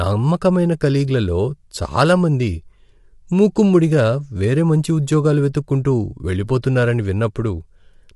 నమ్మకమైన కొలీగ్లలో చాలా మంది మూకుమ్మడిగా వేరే మంచి ఉద్యోగాలు వెతుక్కుంటూ వెళ్లిపోతున్నారని విన్నప్పుడు